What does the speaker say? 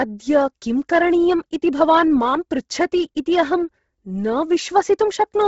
अद्य किं करणीयम् इति भवान् मां पृच्छति इति अहं न विश्वसितुं शक्नोमि।